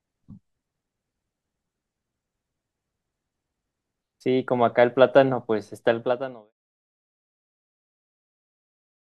Sí, como acá el plátano, pues está el plátano verde, ah, que pues es verde, y luego